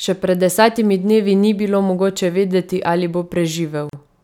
Še pred desetimi dnevi ni bilo mogoče vedeti, ali bo preživel.